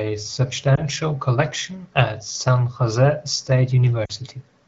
substantial collection at San Jose State University.